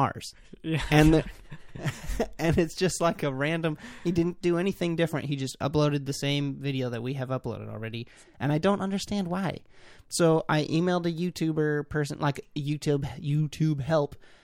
ours. Yeah. And the, and it's just like a random he didn't do anything different. He just uploaded the same video that we have uploaded already. And I don't understand why. So I emailed a YouTuber person like YouTube YouTube help.